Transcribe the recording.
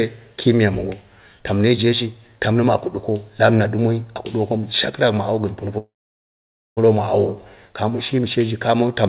gɨrere ki miya mongo, tam noije tamno mi aku duko la mina ɗumoi aku ɗuko ɗim shakirak ma awo gɨn polopolok ma aw kaamo shimi sheji tamno